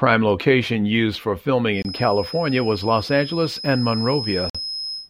prime location used for filming in California was Los Angeles and Monrovia.